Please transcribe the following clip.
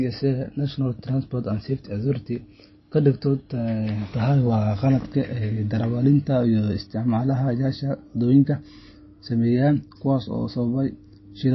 NTSA National Transport and Safety Authority ka digto tahay waa khaladaad ay darawaliinta iyo isticmaale-yaasha waddooyinka sameeyaan kuwaas oo sababa shilal